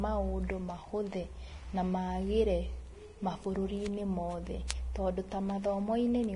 maũndũ mahũthe na magĩre mabũrũri-inĩ mothe, tondũ tagĩthomo-inĩ nĩ